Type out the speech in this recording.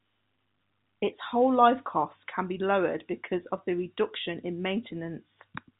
Its whole-life cost can be lower because of the reduction in maintenance.